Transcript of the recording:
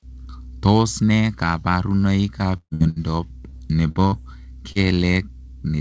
Tos nee kabarunoik ap miondop nepoo keleek